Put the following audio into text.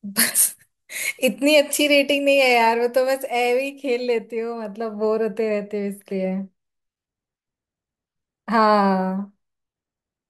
बस इतनी अच्छी रेटिंग नहीं है यार वो तो बस ऐवे ही खेल लेती हूँ मतलब बोर होते रहते हो इसलिए हाँ